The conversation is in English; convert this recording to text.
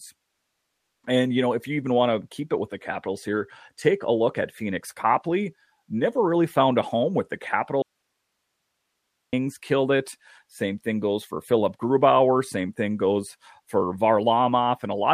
and, you know, if you even want to keep it with the Capitals here, take a look at Phoenix Copley. Never really found a home with the Capitals, Kings, killed it. Same thing goes for Philip Grubauer. Same thing goes for Varlamov and a lot